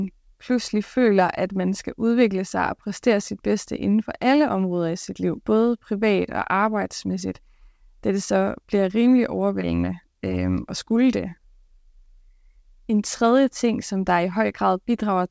pludselig føler, at man skal udvikle sig og præstere sit bedste inden for alle områder i sit liv, både privat og arbejdsmæssigt, da det så bliver rimelig overvældende øh, at skulle det. En tredje ting, som der i høj grad bidrager